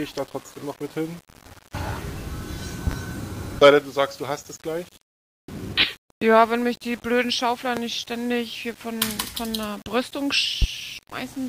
ich da trotzdem noch mit hin. Sei denn, du sagst, du hast es gleich. Ja, wenn mich die blöden Schaufler nicht ständig hier von, von der Brüstung schmeißen